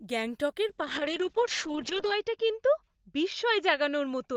গ্যাংটকের পাহাড়ের ওপর সূর্যোদয়টা কিন্তু বিস্ময় জাগানোর মতন!